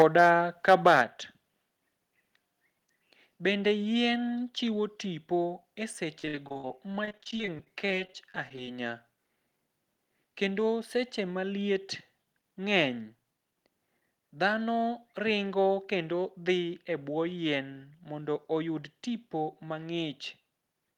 koda kabat. Bende yien chiwo tipo esechego ma chieng' kech ahinya. Kendo seche maliet ng'eny dhano ringo kendo dhi ebwo yien mondo oyud tipo mang'ich